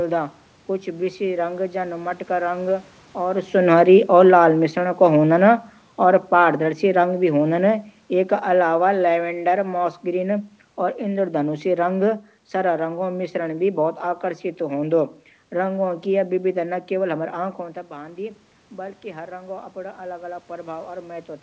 मिलते हैं। कुछ विशेष रंग जैसे मटका रंग, जो सुनहरी और लाल का मिश्रण होता है, और पारदर्शी रंग भी होते हैं। इसके अलावा, लैवेंडर, मॉस ग्रीन और इंद्रधनुषी रंग (सारे रंगों का मिश्रण) भी बहुत आकर्षक होते हैं। रंगों की यह विविधता न केवल हमारी आँखों को भाती है, बल्कि हर रंग का अपना अलग प्रभाव और महत्व होता